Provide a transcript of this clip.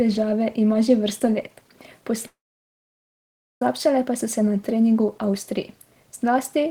težave ima že vrsto let, poslabšale pa so se na treningu v Avstriji, zlasti,